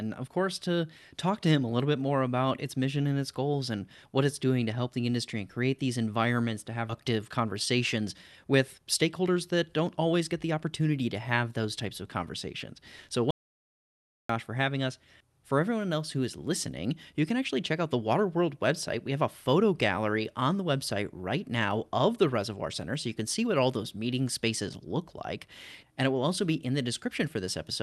and, of course, to talk to him a little bit more about its mission and its goals and what it's doing to help the industry and create these environments to have productive conversations with stakeholders that don't always get the opportunity to have those types of conversations. So, once Josh, for having us. For everyone else who is listening, you can actually check out the Waterworld website. We have a photo gallery on the website right now of the Reservoir Center, so you can see what all those meeting spaces look like. And it will also be in the description for this episode,